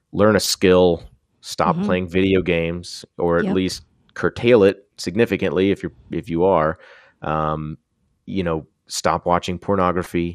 learn a skill, stop mm-hmm. playing video games, or at yep. least curtail it significantly if you're if you are, um, you know, stop watching pornography.